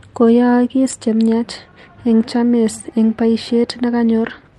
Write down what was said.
koyaagis chemyach eng chames eng boishet neganyor